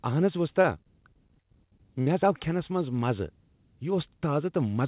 آہنز، وستا، مےٚ ہز آو کھٮ۪نس از مزٕ۔ یہ اوس تازٕ تہٕ مزٕ